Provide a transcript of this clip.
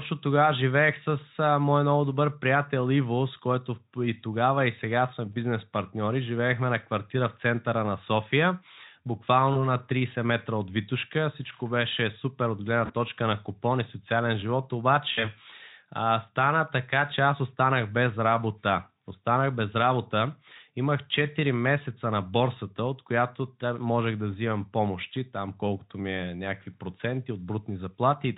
Точно тогава живеех с а, мой много добър приятел Иво, с който и тогава и сега сме бизнес партньори. Живеехме на квартира в центъра на София буквално на 30 метра от Витушка. Всичко беше супер от гледна точка на купон и социален живот, обаче а, стана така, че аз останах без работа. Останах без работа. Имах 4 месеца на борсата, от която можех да взимам помощи, там колкото ми е някакви проценти от брутни заплати и